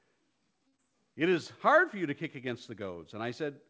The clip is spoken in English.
It is hard for you to kick against the goads. And I said,